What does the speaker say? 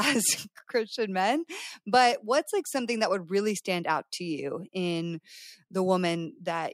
as Christian men. But what's like something that would really stand out to you in the woman that